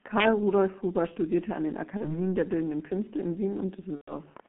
Carl Rudolf Huber studierte an den Akademien der bildenden Künste in Wien und Düsseldorf.